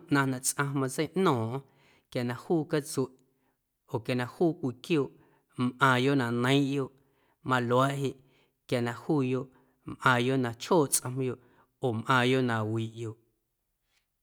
nnom na tsꞌaⁿ matseiꞌno̱o̱ⁿꞌo̱ⁿ quia na juu catsueꞌ oo quia na juu cwii quiooꞌ mꞌaaⁿyoꞌ na neiiⁿꞌyoꞌ maluaaꞌ jeꞌ quia na juuyoꞌ mꞌaaⁿyoꞌ na chjooꞌ tsꞌomyoꞌ oo mꞌaaⁿyoꞌ na wiiꞌyoꞌ.